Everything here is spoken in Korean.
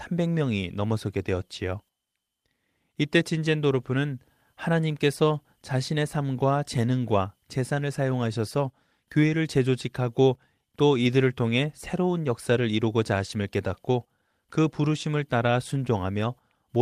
300명이 넘어서게 되었지요. 이때 진젠도르프는 하나님께서 자신의 삶과 재능과 재산을 사용하셔서 교회를 재조직하고 또 이들을 통해 새로운 역사를 이루고자 하심을 깨닫고 그 부르심을 따라 순종하며